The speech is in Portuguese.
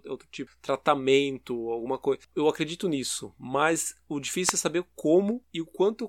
outro tipo de tratamento, alguma coisa. Eu acredito nisso, mas o difícil é saber como e o quanto